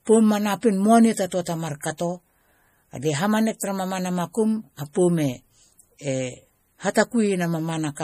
poum manapin mua nei ta tua ta mar kato alia hamanak tra mamana makum. a poum e. Hesitation. hatakuiena mamana ka